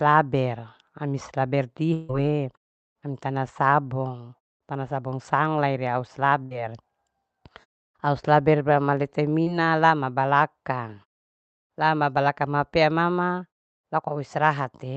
slaber. ami slaber tihowe amitana sabong tana sabong saglait ria au slaber, au slaber papea ama lete mina lama balakang. lama balakang ma pea mama lakou istirahat te